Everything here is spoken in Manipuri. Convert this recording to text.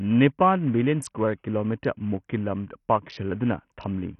ꯅꯤꯄꯥꯟ ꯃꯤꯂꯤꯌꯟ ꯁ꯭ꯀ꯭ꯋꯥꯔ ꯀꯤꯂꯣꯃꯤꯇꯔ ꯃꯨꯛꯀꯤ ꯂꯝ ꯄꯥꯛꯁꯜꯂꯗꯨꯅ ꯊꯝꯂꯤ꯫